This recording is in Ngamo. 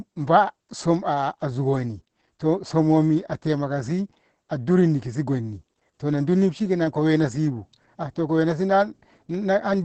ehba sum a zugoni to sum wammi a taimakashi a duinni kisi gunanni to na dunni shikenan ko wena sibu, to ko wenasi na- na- na andi